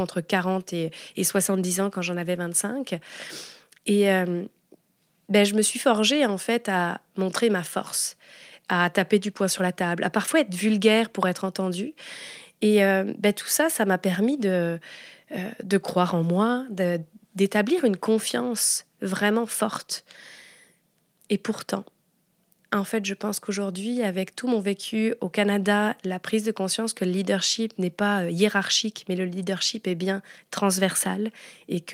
entre 40 et, 70 ans quand j'en avais 25. Et euh, ben, je me suis forgée en fait à montrer ma force, à taper du poing sur la table, à parfois être vulgaire pour être entendue. Et euh, ben, tout ça, ça m'a permis de croire en moi, d'établir une confiance vraiment forte. Et pourtant, en fait, je pense qu'aujourd'hui, avec tout mon vécu au Canada, la prise de conscience que le leadership n'est pas euh, hiérarchique, mais le leadership est bien transversal et que